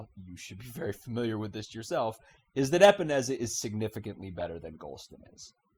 you should be very familiar with this yourself, is that Epenesa is significantly better than Golston is.